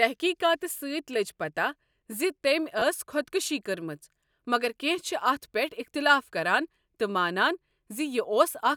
تحقیقاتہٕ سٕتۍ لٔج پتہ زِ تمہِ ٲس خۄدکُشی کٔرمٕژ، مگر کٮ۪نٛہہ چھ اَتھ پٮ۪ٹھ اختلاف کران تہٕ مانان زِ یہِ اوس